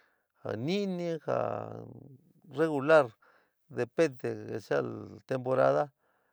níní, ja regular, depende de que sea el temporada